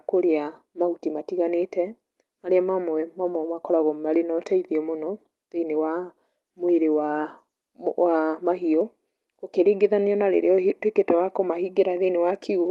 kũrĩa mahuti matiganĩte marĩa mamwe makoragwo mena ũteithio mũno thĩiniĩ wa mwĩrĩ wa mahiũ, ũkĩringithania na rĩrĩa ũtuĩkĩte wa kũmahingĩra thĩiniĩ wa kiugo